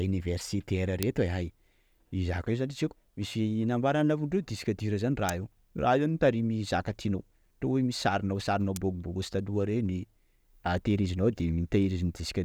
universitaire reto e hay! _x000D_ I zaka io zany tsy haiko; misy nambarana'ny namako reo disque dure zany raha io, raho io zany mitarimy zaka tianao, ohatra hoe misy sarinao, sarinao bogobogôsy taloha reny! _x000D_ Tehirizinao de tehirizin'ny disque